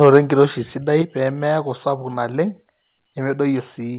noto enkiroshi sidai pee meeku sapuk naleng nemedoyio sii